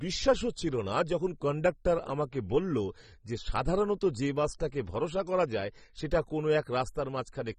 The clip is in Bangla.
বিশ্বাস হচ্ছিল না যখন কন্ডাক্টর আমাকে বলল যে সাধারণত যে বাসটাকে ভরসা করা যায় সেটা কোন এক রাস্তার মাঝখানে